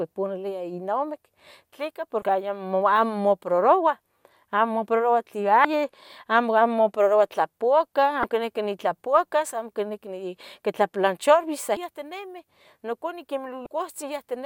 quitlazcuipunilia inamic, tleca porque ayamo amo mopororua, amo mopororua tli gayih, amo amo mopororua tlapouaca, quiniqui nitlapouacas, amo quiniqui ni quitlaplancharbis, sa yauhtinemi, noconeu quimi luhlucohtzin yahtinimi,